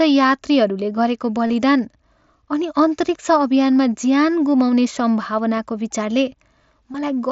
यात्रीहरूले गरेको बलिदान अनि अन्तरिक्ष अभियानमा ज्यान गुमाउने सम्भावनाको विचारले मलाई